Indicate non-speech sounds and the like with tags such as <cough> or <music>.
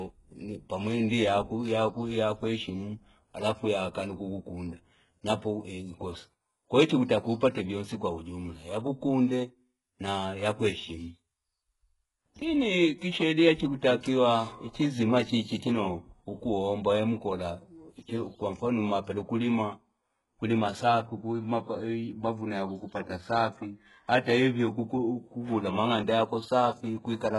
pamwi ngiya kweshimu arafu yakana kukunda napo ikosa ko chikutakiwa upate vyensi kwa ujumla yakukunde na yakweshimu lakini kisheria chikutakiwa chizima achicha chino ukuomba wemukola kwa mfano umapela kulima- kulima safi <unintelligible> mavuno engenge kupata safi hata hivyo ukukula man’ganda yako safi ukwikala